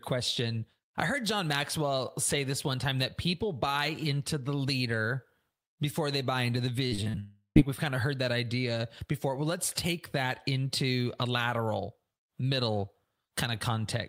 question. I heard John Maxwell say this one time that people buy into the leader before they buy into the vision, think we've kind of heard that idea before. Well, let's take that into a lateral, middle kind of context.